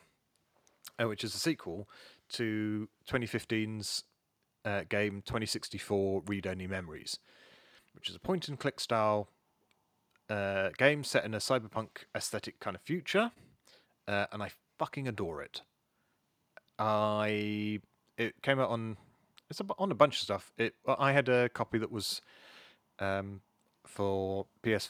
uh, which is a sequel to 2015's uh, game 2064 Read Only Memories, which is a point and click style uh, game set in a cyberpunk aesthetic kind of future. Uh, and I fucking adore it. I it came out on it's on a bunch of stuff. It I had a copy that was um, for PS4